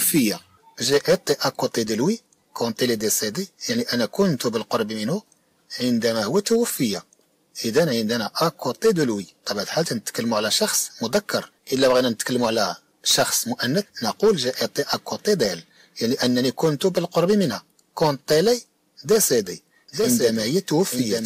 توفي جائط أكوتي دو لوي كونت إلي ديسيدي يعني أنا كنت بالقرب منه عندما هو توفي إذا عندنا أكوتي دو لوي طبعا الحال تنتكلموا على شخص مذكر إلا بغينا نتكلموا على شخص مؤنث نقول جائط أكوتي ديل يعني أنني كنت بالقرب منها كونت لي ديسيدي عندما هي توفيت